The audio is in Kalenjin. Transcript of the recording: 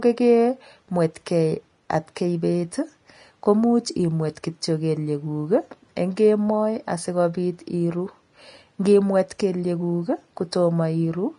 kekemwetkei atkei bet komuch imwet kitcho kelyekuk eng' kemoi asikobit iru ngimwet kelyeguk kotomo iru